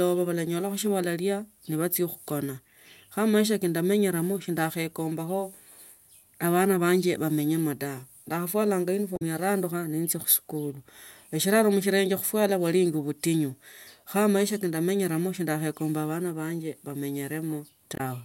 lonylakho shia balalia nebachia kukhona kho maisha ke ndamenyelamo ndakha ekembaicho abana banjo bamenyemo tawe ndakhafulanga uniform yakhar andukha nenjia khusi kulu neshimalo musilenje sia khufuara yaling’a butinyu, kha maisha kee ndamenyelamo so ndukombanga abana banje bamenyoremo tawe.